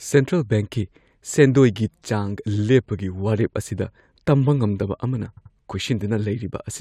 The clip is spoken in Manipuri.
ꯁꯦꯟꯇ꯭ꯔꯦꯜ ꯕꯦꯡꯛꯀꯤ ꯁꯦꯟꯗꯣꯏꯒꯤ ꯆꯥꯡ ꯂꯦꯞꯄꯒꯤ ꯋꯥꯔꯦꯞ ꯑꯁꯤꯗ ꯇꯝꯕ ꯉꯝꯗꯕ ꯑꯃꯅ ꯀꯣꯏꯁꯤꯟꯗꯨꯅ ꯂꯩꯔꯤꯕ ꯑꯁꯤꯅ